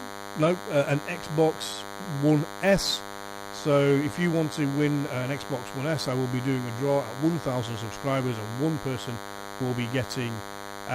no, uh, an Xbox One S. So if you want to win uh, an Xbox One S, I will be doing a draw at 1,000 subscribers, and one person will be getting